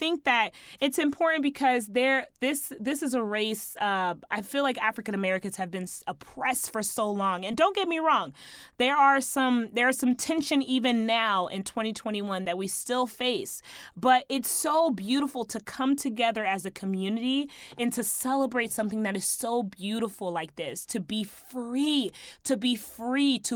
think that it's important because there this this is a race. Uh, I feel like African Americans have been oppressed for so long, and don't get me wrong, there are some there is some tension even now in 2021 that we still face. But it's so beautiful to come together as a community and to celebrate something that is so beautiful like this. To be free, to be free, to